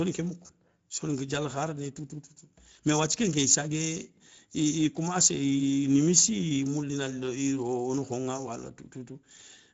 soninké moukou soninka dialakhara ni toutou toutou mais wathia kénké i sagué i coumassé i nimissi i ya moula i na lo i ro wo nokhoŋa wala tout tout tout.